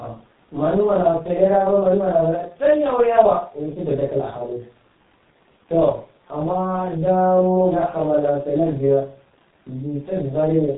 manu manahad fenerho manumaghragho tsayawy yawa ngik fatsiya da klakhanud to amma da ngakha man fener biyo tsitsadvarine